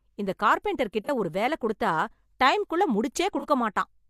இந்த கார்பென்டர் கிட்ட ஒரு வேலை கொடுத்தா டைம்குள்ள முடிச்சே கொடுக்க மாட்டான்.